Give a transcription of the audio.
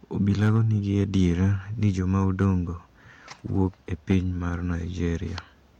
Obilago nigi adiera ni jomaodong` go wuok e piny mar Nigeria.